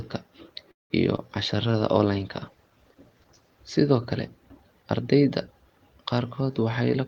iyo casharrada online-ka ah. Sidoo kale, ardayda qaarkood waxay la